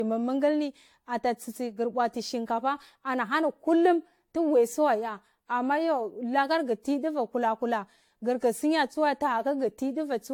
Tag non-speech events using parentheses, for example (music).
mangalin ni atah tsi tsi gar bwati shinkafa ana hani kulum to weh so are (hesitation) ama yhu caka ga fai duveh kula kala gir ka sunya tsuweh tahakuga ti duveh